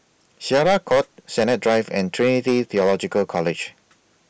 Syariah Court Sennett Drive and Trinity Theological College